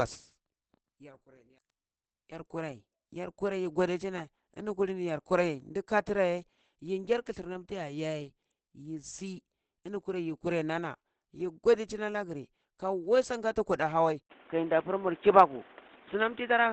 legwas, ya kure niyar yar kurai yar kurai godicina ini kulini yar kurai di ka traye yin ngyar kitir iya yi sii ini kulini yi kurai nana yi godicini la giri ka wai sudan gati kudaha wai, kayi dapur mur kibaku, sunam tiyi tara